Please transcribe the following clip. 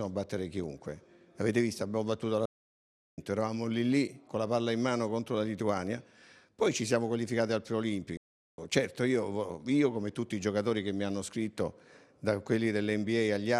battere chiunque Avete visto, abbiamo battuto la vinto, eravamo lì lì con la palla in mano contro la Lituania, poi ci siamo qualificati al preolimpico. Certo, io, io come tutti i giocatori che mi hanno scritto, da quelli dell'NBA agli